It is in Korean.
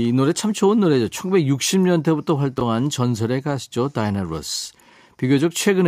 노래 참 좋은 노래죠. 1960년대부터 활동한 전설의 가수죠. 다이나 로스. 비교적 최근에